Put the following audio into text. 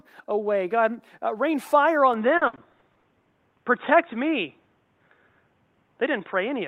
away. God, uh, rain fire on them, protect me. They didn't pray any of that.